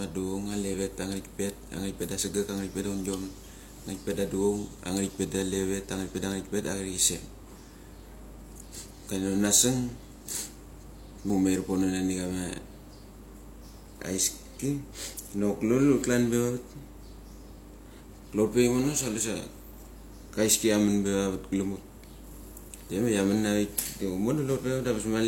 adu voung, aleve vett, angikpeth angik pettda- achegeg, angikpeth da aungiom angikpeth da atduvoung, angikpeth da aleveveth, angik peth da angikpeth, angichisem. Ok navenaseng pe uumeir pona naniama heiski lnok kulel hut klan be va veth. Kule hut pe imono sa chulesa heiski ckiamen be vavel gelem hut. De ma chiamen avik, da hutmo da kulehut pavet da abes mali